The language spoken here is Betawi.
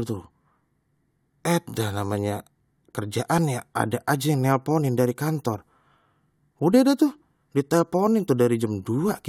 tuh et dah namanya kerjaan ya ada aja yang nelponin dari kantor, udeh deh tu ditelponin tu dari jam dua